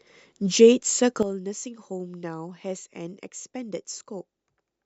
Jade Circle nursing home now has an expanded scope